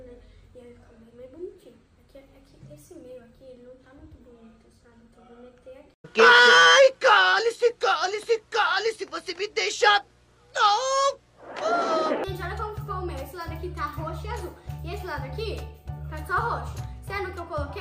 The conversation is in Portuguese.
né? E aí fica bem mais bonitinho. Aqui, aqui, esse meio aqui, ele não tá muito bonito, sabe? Então eu vou meter aqui. Cale-se, cale-se, cale-se, você me deixa... Não! Oh. Gente, olha como ficou o meu. Esse lado aqui tá roxo e azul. E esse lado aqui tá só roxo. Sendo é que eu coloquei